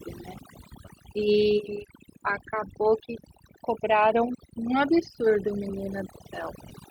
né? E acabou que cobraram um absurdo, menina do céu.